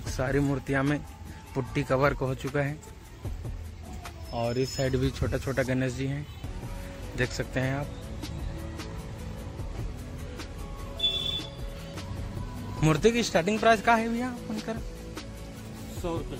सारी मूर्तियां में पुट्टी का वर्क हो चुका है और इस साइड भी छोटा छोटा गणेश जी हैं देख सकते हैं आप मूर्ति की स्टार्टिंग प्राइस का है भैया उनका सौ